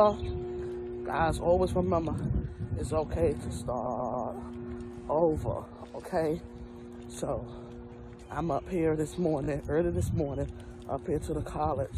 Guys, always remember, it's okay to start over, okay? So, I'm up here this morning, early this morning, up here to the college,